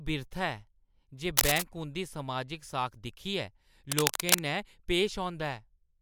बिरथा ऐ जे बैंक उंʼदी समाजिक साख दिक्खियै लोकें नै पैश औंदा ऐ।